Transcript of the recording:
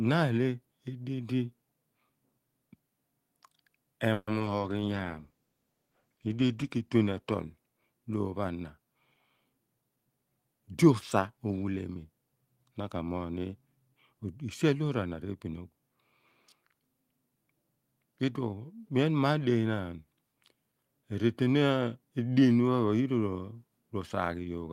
na alee edian di eemoogh inyaam ediem dike tue ni etool loor pho ana di osa o while mi na ka moogh ni esi aloor ana repinoogh idounpho mia mar adea naan reatean edian pho eph yie̱ ra̱ rosa ghi yoogh